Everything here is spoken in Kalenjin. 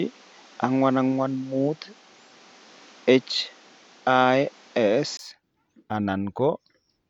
Arg445His anan ko